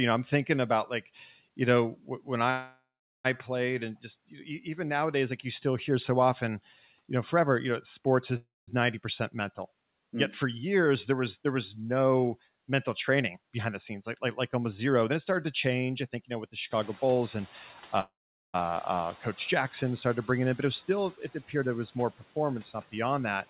You know, I'm thinking about like, you know, w- when I played and just you, even nowadays, like you still hear so often, you know, forever, you know, sports is 90% mental Mm. Yet for years there was there was no mental training behind the scenes, like like like almost zero. Then it started to change. I think you know with the Chicago Bulls and uh, uh, Coach Jackson started bringing in, but it was still it appeared it was more performance, not beyond that.